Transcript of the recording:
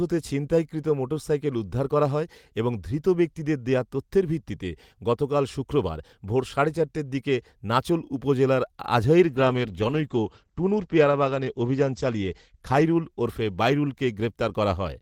হতে ছিনতাইকৃত মোটরসাইকেল উদ্ধার করা হয় এবং ধৃত ব্যক্তিদের দেয়া তথ্যের ভিত্তিতে গতকাল শুক্রবার ভোর সাড়ে চারটার দিকে নাচোল উপজেলার আঝইর গ্রামের জনৈক টুনুর পেয়ারা বাগানে অভিযান চালিয়ে খাইরুল ওরফে বাইরুলকে গ্রেফতার করা হয়